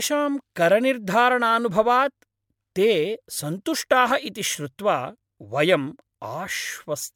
तेषां करनिर्धारणानुभवात् ते सन्तुष्टाः इति श्रुत्वा वयं आश्वस्ताः